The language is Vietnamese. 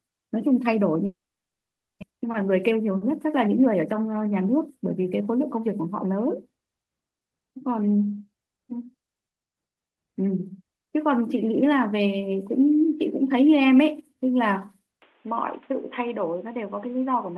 nói chung thay đổi như nhưng mà người kêu nhiều nhất chắc là những người ở trong ờ, nhà nước bởi vì cái khối lượng công việc của họ lớn còn ừ. ừ. chứ còn chị nghĩ là về cũng chị cũng thấy như em ấy tức là mọi sự thay đổi nó đều có cái lý do của nó